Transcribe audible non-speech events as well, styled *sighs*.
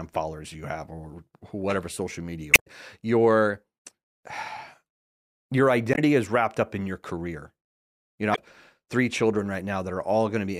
followers you have or whatever social media, Your *sighs* your identity is wrapped up in your career. You know, three children right now that are all going to be